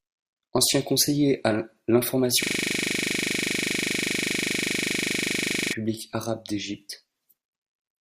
Ancien conseiller à l'information République arabe d'Égypte.